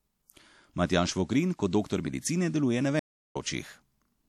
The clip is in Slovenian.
Matjaž Vogrin kot doktor medicine deluje na področjih.